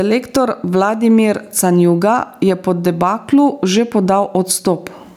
Selektor Vladimir Canjuga je po debaklu že podal odstop.